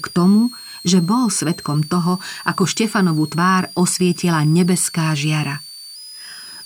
tomu, že bol svetkom toho, ako Štefanovú tvár osvietila nebeská žiara.